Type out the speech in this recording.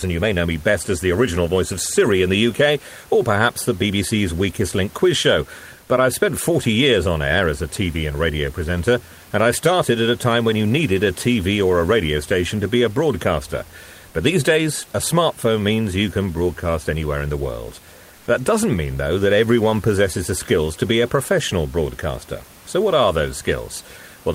and you may know me best as the original voice of Siri in the UK, or perhaps the BBC's Weakest Link quiz show. But I've spent 40 years on air as a TV and radio presenter, and I started at a time when you needed a TV or a radio station to be a broadcaster. But these days, a smartphone means you can broadcast anywhere in the world. That doesn't mean, though, that everyone possesses the skills to be a professional broadcaster. So, what are those skills? Well,